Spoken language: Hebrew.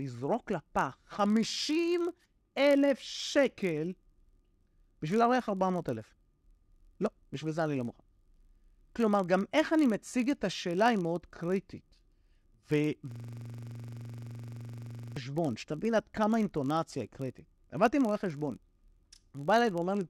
לזרוק לפח 50 אלף שקל בשביל להרוויח 400 אלף? לא, בשביל זה אני לא מוכן. כלומר, גם איך אני מציג את השאלה היא מאוד קריטית. ו- חשבון, שתבין עד כמה אינטונציה היא קריטית. עבדתי עם רואה חשבון. הוא בא אליי ואומר לי,